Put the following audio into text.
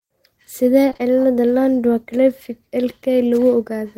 Sidee cillada Landau Kleffnerka (LK) lagu ogaadaa?